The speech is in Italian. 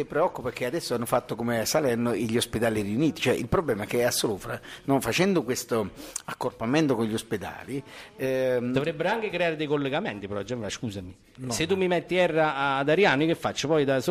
preoccupa è che adesso hanno fatto come a Salerno gli ospedali riuniti, cioè il problema è che a Solofra, non facendo questo accorpamento con gli ospedali... Ehm... Dovrebbero anche creare dei collegamenti, però, scusa scusami. No, se tu no. mi metti R ad Ariani, che faccio? Poi da